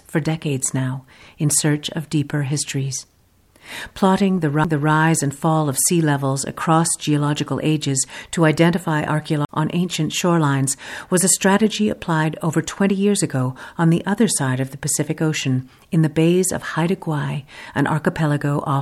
for decades now in search of deeper histories plotting the rise and fall of sea levels across geological ages to identify archaeological on ancient shorelines was a strategy applied over 20 years ago on the other side of the Pacific Ocean in the bays of Haida Gwaii, an archipelago off